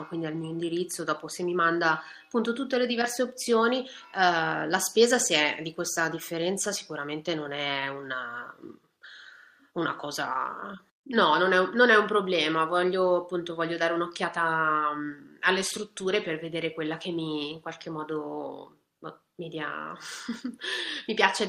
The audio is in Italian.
quindi al mio indirizzo, dopo se mi manda appunto tutte le diverse opzioni, ehm, la spesa se è di questa differenza sicuramente non è una una cosa No, non è, un non è un problema, voglio appunto voglio dare un'occhiata mm, alle strutture per vedere quella che mi in qualche modo boh, mi dia, mi piaccia